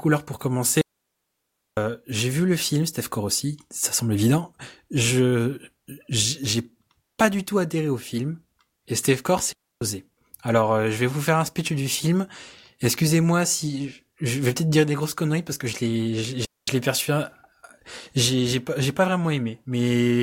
couleur pour commencer. Euh, j'ai vu le film Steph aussi, ça semble évident. Je j'ai pas du tout adhéré au film et Steph Core c'est l'opposé. Alors euh, je vais vous faire un speech du film. Excusez-moi si je vais peut-être dire des grosses conneries parce que je l'ai je, je l'ai perçu j'ai j'ai pas, pas vraiment aimé mais